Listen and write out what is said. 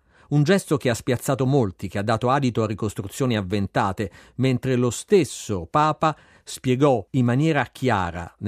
Un gesto che ha spiazzato molti, che ha dato adito a ricostruzioni avventate, mentre lo stesso Papa spiegò in maniera chiara